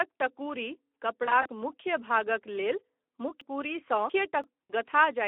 टकुरी कपड़ाक मुख्य भागक लेल मुख्य टकुरीसँ गँथा